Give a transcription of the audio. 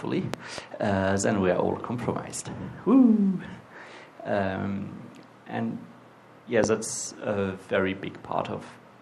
uh, then we are all compromised. Woo! Um, and yeah, that's a very big part of